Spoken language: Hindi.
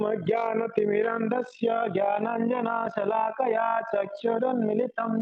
ज्ञानतिमिरन्धस्य ज्ञानाञ्जनाशलाकया चक्षुरुन्मिलितं